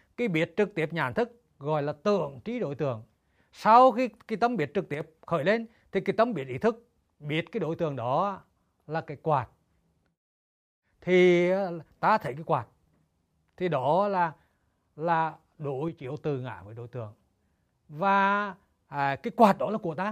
cái biết trực tiếp nhãn thức gọi là tượng trí đối tượng sau khi cái tấm biết trực tiếp khởi lên thì cái tấm biết ý thức biết cái đối tượng đó là cái quạt thì ờ, ta thấy cái quạt thì đó là là đối chiếu từ ngã với đối tượng và à, cái quạt đó là của ta